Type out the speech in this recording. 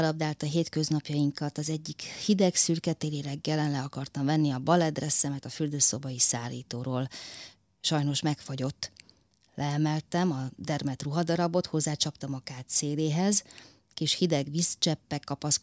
harabdált a hétköznapjainkat, az egyik hideg, szürke téli reggelen le akartam venni a baledresszemet a fürdőszobai szárítóról. Sajnos megfagyott. Leemeltem a dermet ruhadarabot, hozzácsaptam a kád széléhez, kis hideg vízcseppek kapaszkodtak